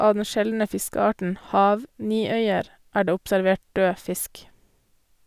av den sjeldne fiskearten "hav- niøyer" er det observert død fisk.